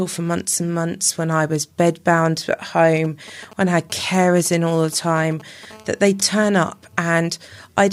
for months and months, when I was bedbound at home, when I had carers in all the time, that they turn up and I'd